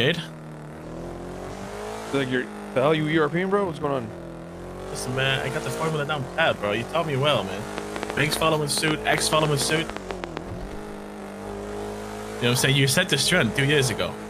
Jade. Like you're the hell you European, bro? What's going on? Listen, man, I got the formula down pat, bro. You taught me well, man. Banks following suit, X following suit. You know what I'm saying? You set this trend two years ago.